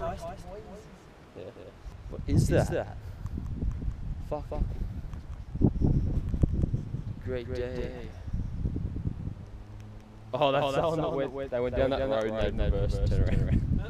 a heist, boys. Yeah. What is that? Fuck. Great day. Oh, that's someone that went. They went down that road and they reversed, turn around.